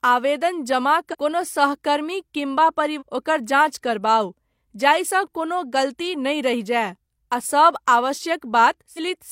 आवेदन जमा कोनो सहकर्मी किम्बा परिवारक ओकर जाँच करबाउ, जाहिसँ कोनो गलती नहि रहि जाय, आ सभ आवश्यक बात सम्मिलित